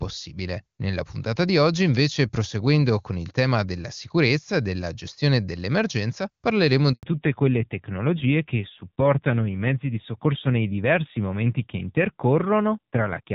possibile. Nella puntata di oggi invece, proseguendo con il tema della sicurezza e della gestione dell'emergenza, parleremo di tutte quelle tecnologie che supportano i mezzi di soccorso nei diversi momenti che intercorrono tra la